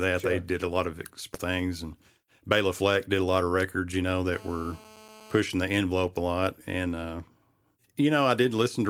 that. Sure. They did a lot of experimental things, and Bela Fleck did a lot of records, you know, that were pushing the envelope a lot. And uh, you know, I did listen to